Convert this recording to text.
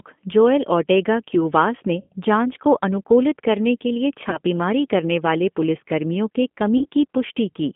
Joel Ortega Cuevas ने जाँच को अनुकूलित करने के लिए छापेमारी करने वाले पुलिसकर्मियों के कमी की पुष्टि की।